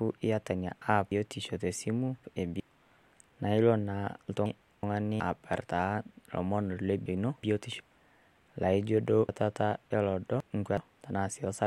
iata Ina app te esimu naa ilo naa l'tungani abartaa oltung'ani ilomon le biotisho ino laijo duo nkwatata olodo, anaa sii